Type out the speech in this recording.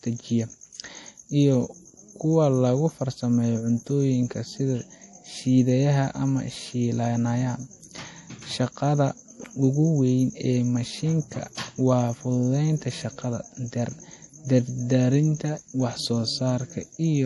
dhajiya, iyo kuwa lagu farsameeyo cuntooyinka sida shiidiyaha ama shiilanayaal. Shaqada ugu weyn ee mashiinka waa fududeynta shaqada, dardargelinta wax soo saarka, iyo